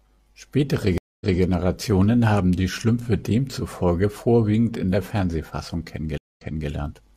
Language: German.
Spätere Generationen haben die Schlümpfe demzufolge vorwiegend in der Fernsehfassung kennengelernt.